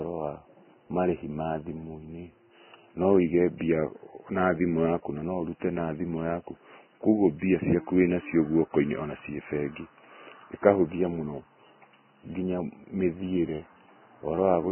ũhoro wa marĩhi ma thĩmũ-inĩ noũige mbia na thimũ yakũ na noũrute na thimũ yakũ, kogũo mbia ciakũ winacio gũoko-inĩ ona ciĩ bengi. ĩkahũthia mũno nginya mĩthiĩre, ũhoro wa